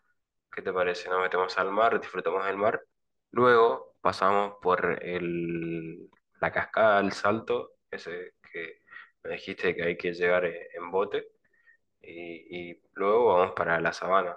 ¿Qué te parece? Nos metemos al mar, disfrutamos del mar. Luego pasamos por el, la cascada, el salto, ese que me dijiste que hay que llegar eh, en bote. Y, y luego vamos para la sabana.